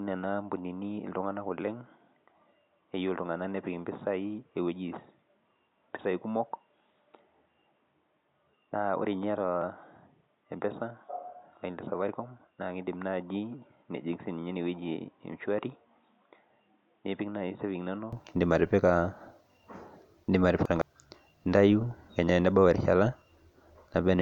nona ambunini ltunganak oleng keyieu ltunganak nepik ltunganak ewoi mpisai kumok na ore nai aita empesa na indim sinyeyie enewueji e mshwari indim atipika nintau na enebau erishata niyeu